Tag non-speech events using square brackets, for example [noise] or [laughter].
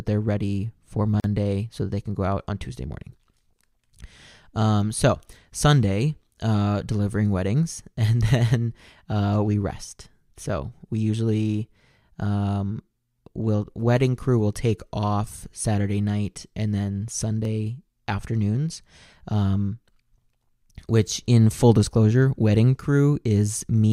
they're ready for Monday so that they can go out on Tuesday morning. Um, so, Sunday, uh, delivering weddings, [laughs] and then uh, we rest. So, we usually um, will wedding crew will take off Saturday night and then Sunday afternoons. Um, which, in full disclosure, wedding crew is